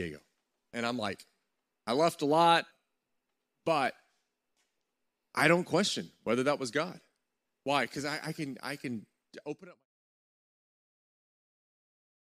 Diego. And I'm like, I left a lot, but I don't question whether that was God. Why? Because I, I, can I can open up my journal and show you a gazillion words.